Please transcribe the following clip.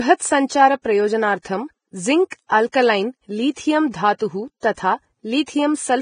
बृहत्सञ्चार प्रयोजनार्थं zinc alkaline, lithium धातुः तथा लीथियम्